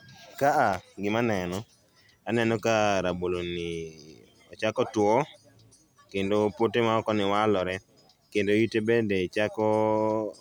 Ka a gima aneno, aneno ka raboloni ochako tuo kendo pote maokoni walore kendo ite bende chako